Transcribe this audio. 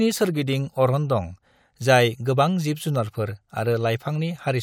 सोरगिदिं अरन दं जाय गोबां जिब-जुनारफोर आरो लाइफांनि